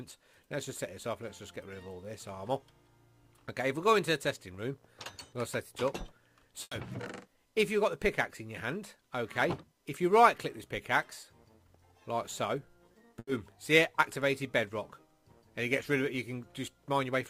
Let's just set this off. Let's just get rid of all this armor. Okay, if we go into the testing room, we'll set it up. So, if you've got the pickaxe in your hand, okay, if you right click this pickaxe, like so, boom, see it, activated bedrock. And it gets rid of it, you can just mine your way